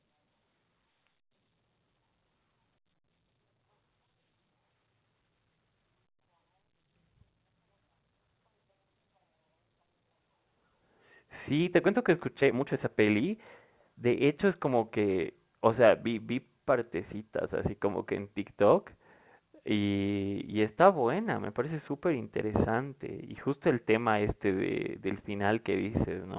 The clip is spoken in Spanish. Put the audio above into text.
Sí, te cuento que escuché mucho esa peli. De hecho, es como que, o sea, vi, vi partecitas así como que en TikTok y, y está buena, me parece súper interesante. Y justo el tema este de, del final que dices,